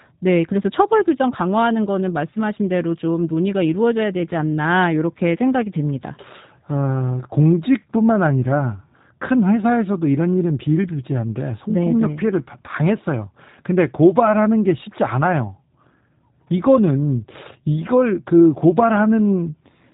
네, 그래서 처벌 규정 강화하는 거는 말씀하신 대로 좀 논의가 이루어져야 되지 않나 이렇게 생각이 됩니다. 어, 공직뿐만 아니라 큰 회사에서도 이런 일은 비일비재한데 성폭력 네네. 네. 피해를 당했어요. 근데 고발하는 게 쉽지 않아요. 이거는 이걸 그 고발하는